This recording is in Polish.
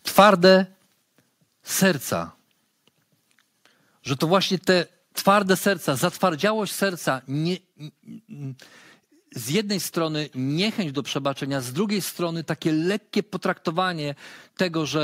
twarde serca. Że to właśnie te twarde serca, zatwardziałość serca nie, z jednej strony niechęć do przebaczenia, z drugiej strony takie lekkie potraktowanie tego, że,